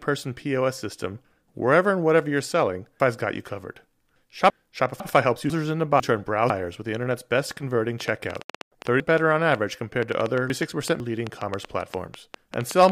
person POS system, wherever and whatever you're selling, Shopify's got you covered. Shopify helps you turn browsers into buyers with the internet's best converting checkout, 36% better on average compared to other leading commerce platforms. And sell